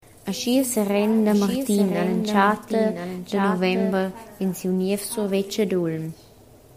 Aschia serenda Martin all’ entschatta de november en siu niev survetsch ad Ulm.